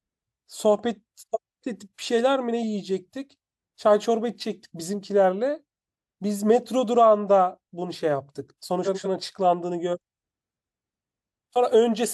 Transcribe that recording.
Sohbet, sohbet edip bir şeyler mi ne yiyecektik? Çay çorba içecektik bizimkilerle. Biz metro durağında bunu şey yaptık. Sonuçların açıklandığını gör. Sonra önce